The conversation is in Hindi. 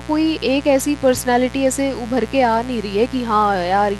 कोई एक ऐसी पर्सनालिटी ऐसे उभर के आ नहीं रही है कि हाँ यार